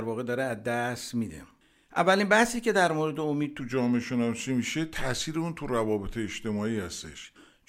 واقع داره از دست میده اولین بحثی که در مورد امید تو جامعه شناسی میشه تاثیر اون تو روابط اجتماعی هستش